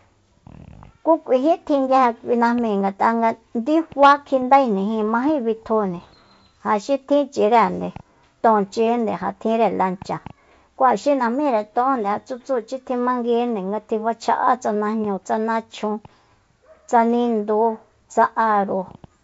kú k'uiji tjin nguije kui najmíi ngat'a nga ndifa kjindaejnijin majé bitjujni ja xi tjinchirende tóonchinde ja tjinre lancha ku ja xi najmíre ton ja tsutsuchi tjimanguinde nga tjifacha'á tsa najñúu tsa nachjun tsa nindu tsa aro